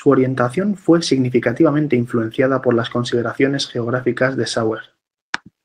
orientación fue significativamente influenciada por las consideraciones geográficas de Sauer.